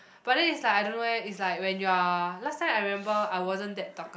but then is like I don't know eh is like when you are last time I remember I wasn't that talkative